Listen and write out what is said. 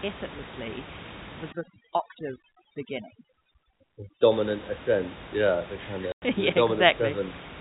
effortlessly with this octave beginning this dominant ascent. Yeah, the kind of the yeah, dominant exactly. seven